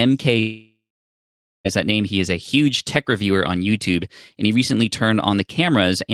MKBHD. that name. He is a huge tech reviewer on YouTube, and he recently turned on the cameras